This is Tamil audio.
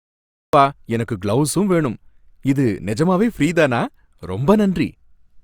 ஆமாம்பா! எனக்கு கிளவுஸும் வேணும். இது நிஜமாவே ஃப்ரீதானா? ரொம்ப நன்றி!